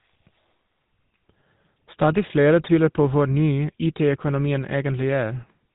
Stadig flere tviler på hvor "ny" IT-økonomien egentlig er.